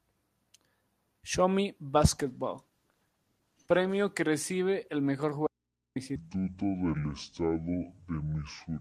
Show-Me Basketball", premio que recibe el mejor jugador instituto del estado de Missouri.